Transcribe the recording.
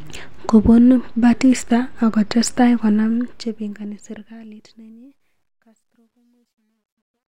Kobun Batista ak kotestai konam chepingani sirkalit nenyi, Castro komweji Mexico